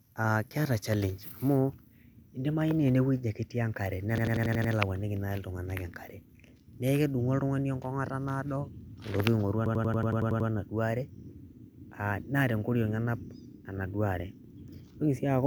keeta challenge amu idimayu naa ene wueji ake etii enkare, nelakuaniki naaji iltunganak, enkare. neeku kedung'u oltungani enkong'ota naado. alotu aing'oru ena are, naa tenkoriong' enapa enaduo are. itoki sii aaku